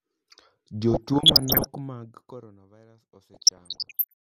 Jotuo manok mag coronavirus osechango.